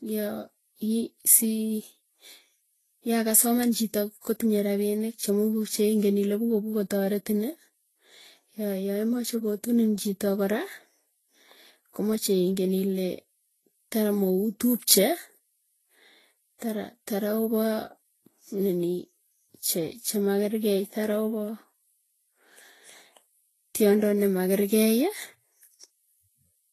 yo yi si yakasoman chito kotinye rapinik, chemuku cheingen ile puko puko taretini, yo yoimache kotunin chito kora komache ingen ile tara mautupche tara tara opa nini che chemakergei. Tara opa tiondo nemakerkeiyi.